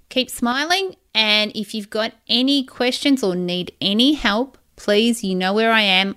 Keep smiling. And if you've got any questions or need any help, please, you know where I am.